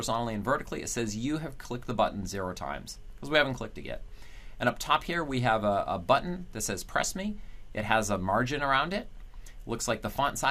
horizontally and vertically. It says you have clicked the button zero times because we haven't clicked it yet. And up top here we have a, a, button that says press me. It has a margin around it Looks like the font size